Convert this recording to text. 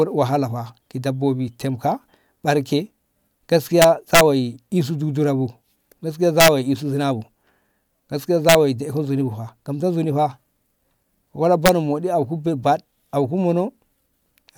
wahala fa ki dabbobi temka ɓarke gaskiya zawayi isu dudura bu gaskiya zawayi isu zinabu gaskiya zawayi daiko nzuni bu fa gamte nzuni fa ki bola bono moɗi auku bei baɗ auku mono.